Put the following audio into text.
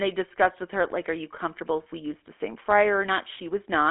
they discussed with her, like, are you comfortable if we use the same fryer or not? She was not.